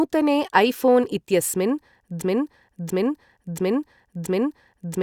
नूतने ऐफोन् इत्यस्मिन् कोम्पस्,